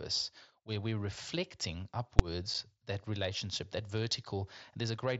where we're reflecting upwards that relationship, that vertical. There's a great